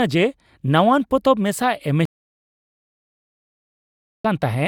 ᱡᱮ ᱱᱟᱶᱟᱱ ᱯᱚᱛᱚᱵ ᱢᱮᱥᱟ ᱮᱹᱢᱟᱡᱚᱱ ᱠᱟᱱᱛᱟᱦᱮᱸ,